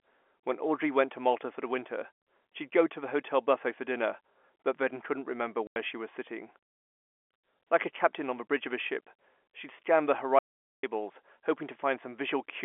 When Audrey went to Malta for the winter, she'd go to the hotel buffet for dinner, but then couldn't remember where she was sitting. Like a captain on the bridge of a ship, She'd scanned the horizon tables, hoping to find some visual cue